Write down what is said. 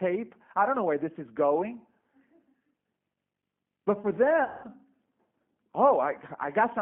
tape. I don't know where this is going. But for them, oh, I, I got something